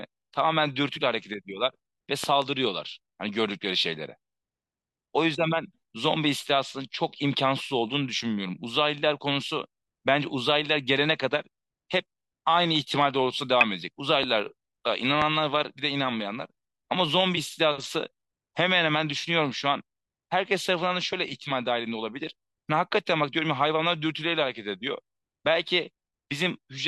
Tamamen dürtüyle hareket ediyorlar ve saldırıyorlar. Hani gördükleri şeylere. O yüzden ben zombi istilasının çok imkansız olduğunu düşünmüyorum. Uzaylılar konusu bence uzaylılar gelene kadar hep aynı ihtimal doğrultusunda devam edecek. Uzaylılara inananlar var bir de inanmayanlar. Ama zombi istilası hemen hemen düşünüyorum şu an. Herkes tarafından da şöyle ihtimal dahilinde olabilir. Ne hakikaten bak diyorum ya hayvanlar dürtüleyle hareket ediyor. Belki bizim